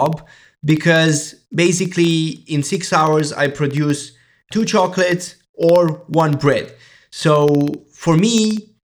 because basically in six hours I produce two chocolates or one bread. So for me,